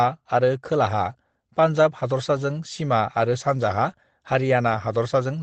आरो खोलाहा पान्जाब हादरसाजों सिमा आरो सानजाहा हरियाणा हादरसाजों